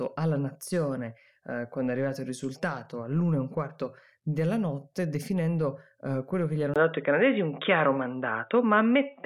alla nazione uh, quando è arrivato il risultato all'una e un quarto della notte, definendo uh, quello che gli hanno dato i canadesi un chiaro mandato, ma